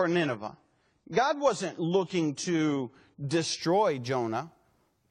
Nineveh. God wasn't looking to destroy Jonah.